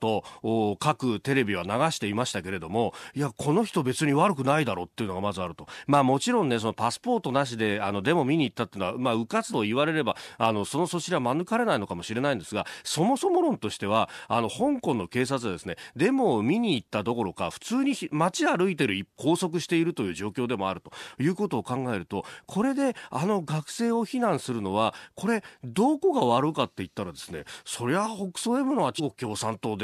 と、各テレビは流していましたけれども、いや、この人別に悪くないだろうっていうのがまずあると。まあ、もちろんね、そのパスポートなしで、あの、デモ見にに行ったっていうのは、まあ、うかつと言われれば、あの、そのそちら免れないのかもしれないんですが、そもそも論としては、あの、香港の警察はですね、デモを見に行ったどころか、普通に街歩いてる一拘束しているという状況でもあるということを考えると、これで、あの学生を非難するのは、これ、どこが悪かって言ったらですね、そりゃ北総 M のは中国共産党で